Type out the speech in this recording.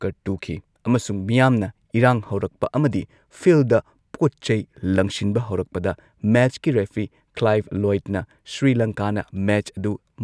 ꯇꯨꯈꯤ ꯑꯃꯁꯨꯡ ꯃꯤꯌꯥꯝꯅ ꯏꯔꯥꯡ ꯍꯧꯔꯛꯄ ꯑꯃꯗꯤ ꯐꯤꯜꯗ ꯄꯣꯠ ꯆꯩ ꯂꯪꯁꯤꯟꯕ ꯍꯧꯔꯛꯄꯗ ꯃꯦꯆꯀꯤ ꯔꯦꯐ꯭ꯔꯤ ꯀ꯭ꯂꯥꯏꯚ ꯂꯣꯢ꯭ꯗꯅ ꯁ꯭ꯔꯤꯂꯪꯀꯥꯅ ꯃꯦꯆ ꯑꯗꯨ